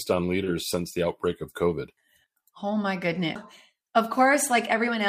on leaders since the outbreak of COVID? Oh my goodness. of course, like everyone